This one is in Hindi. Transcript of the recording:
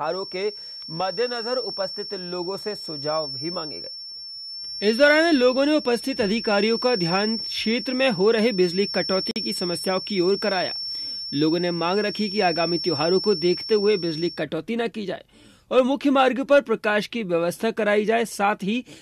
त्योहारों के मद्देनजर उपस्थित लोगों से सुझाव भी मांगे गए इस दौरान लोगों ने उपस्थित अधिकारियों का ध्यान क्षेत्र में हो रहे बिजली कटौती की समस्याओं की ओर कराया लोगों ने मांग रखी कि आगामी त्योहारों को देखते हुए बिजली कटौती न की जाए और मुख्य मार्ग पर प्रकाश की व्यवस्था कराई जाए साथ ही